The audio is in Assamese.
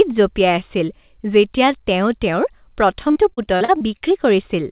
জঁপিয়াই আছিল যেতিয়া তেওঁ তেওঁৰ প্ৰথমটো পুতলা বিক্ৰী কৰিছিল।